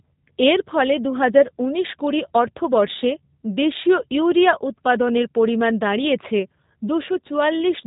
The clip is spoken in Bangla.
এর ফলে দু হাজার ঊনিশ কুড়ি অর্থবর্ষে দেশীয় ইউরিয়া উৎপাদনের পরিমাণ দাঁডি়য়েছে দুশো চুয়াল্লিশ